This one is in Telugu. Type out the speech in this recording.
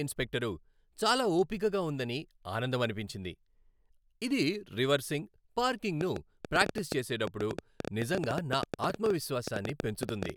ఇన్స్ట్రక్టర్ చాలా ఓపికగా ఉందని ఆనందమనిపించింది, ఇది రివర్సింగ్, పార్కింగ్‌ను ప్రాక్టీసు చేసేటప్పుడు నిజంగా నా ఆత్మవిశ్వాసాన్ని పెంచుతుంది.